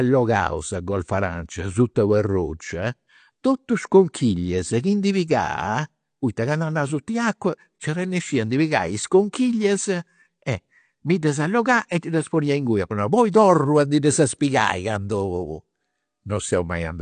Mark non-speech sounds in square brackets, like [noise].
allogaus a Golfo Aranci, asuta a una roccia, totus is conchiglias chi ndi pigau, poita candu andau asut'i acua nci arrennescia a ndi pigai is conchiglias, [hesitation] mi ddas [unintelligible] e ndi ddas ponia inguni, apu nau, poi torru a ddi nd'as pigai candu. Non seu mai